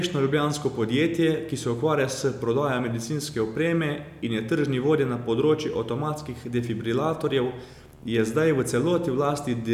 ljubljansko podjetje, ki se ukvarja s prodajo medicinske opreme in je tržni vodja na področju avtomatskih defibrilatorjev, je zdaj v celoti v lasti